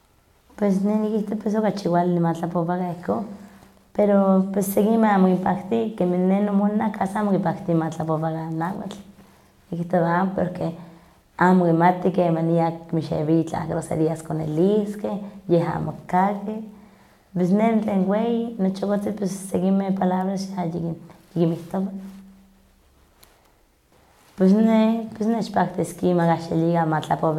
Pues neh nikihtowa pues okachi kuali ma tlapowakah ihkon, pero pues sekinmeh amo kinpakti, kemih neh nomonan casi amo kipakti ma tlapowakan nahuatl, nikihtoma amo porque, amo mixewi itlah groserias koniliskeh, yeh amo kikaki. Pues neh tlen weyi nochokotzin sekinmeh palabras yayikin- yikinmihtowa. Pues neh nechpaktiski ma kahxilikan ma tlapowakan